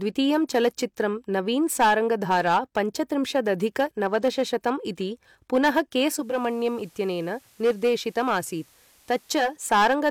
द्वितीयं चलच्चित्रं नवीन सारङ्गधारा पञ्चत्रिंशदधिक नवदशशतं इति पुनः के.सुब्रमण्यम् इत्यनेन निर्देशितम् आसीत्, तच्च सारङ्गधारा